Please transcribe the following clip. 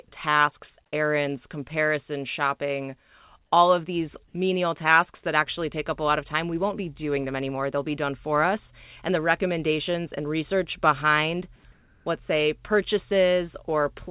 tasks, errands, comparison, shopping, all of these menial tasks that actually take up a lot of time. We won't be doing them anymore. They'll be done for us. And the recommendations and research behind, let's say, purchases or